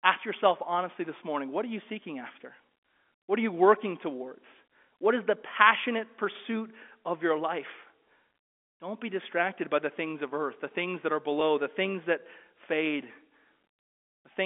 Ask yourself honestly this morning what are you seeking after? What are you working towards? What is the passionate pursuit of your life? Don't be distracted by the things of earth, the things that are below, the things that fade, the